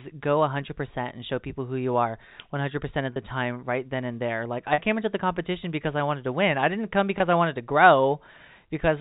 go 100% and show people who you are 100% of the time right then and there. Like I came into the competition because I wanted to win. I didn't come because I wanted to grow because